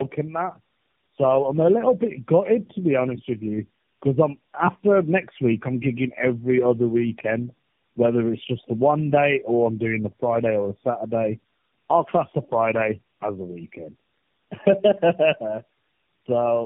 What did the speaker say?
broken that. So I'm a little bit gutted, to be honest with you, because I'm after next week I'm gigging every other weekend, whether it's just the one day or I'm doing the Friday or a Saturday. I'll class the Friday as a weekend. So